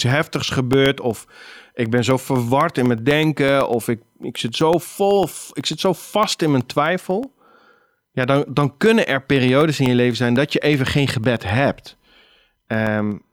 heftigs gebeurd. Of ik ben zo verward in mijn denken. Of ik, ik, zit, zo vol, ik zit zo vast in mijn twijfel. Ja, dan, dan kunnen er periodes in je leven zijn dat je even geen gebed hebt. Ehm,